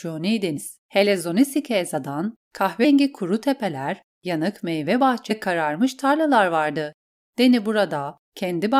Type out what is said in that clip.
kurşuni deniz, helezonisi ezadan, kahverengi kuru tepeler, yanık meyve bahçeleri ve kararmış tarlalar vardı. Deni burada, kendi